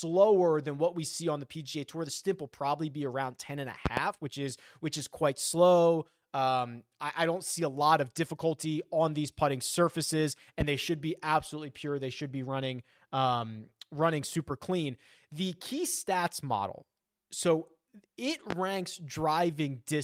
slower than what we see on the PGA Tour. The stimp will probably be around 10 and a half, which is which is quite slow. Um, I, I, don't see a lot of difficulty on these putting surfaces, and they should be absolutely pure. They should be running um, running super clean. The key stats model, so it ranks driving